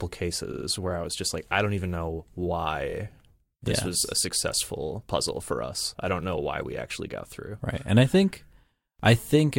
cases where I was just like, I don't even know why this yes. was a successful puzzle for us. I don't know why we actually got through. Right, and I think, I think